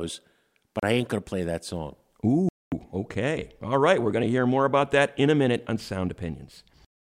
but I ain't going to play that song. Ooh, okay. All right, we're going to hear more about that in a minute on Sound Opinions.